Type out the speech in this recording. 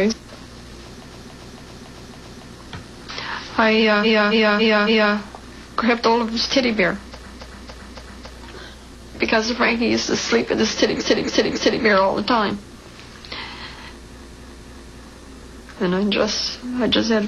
I, uh, grabbed all of his teddy bear because Frankie used to sleep with his teddy bear all the time. And I just, I just had a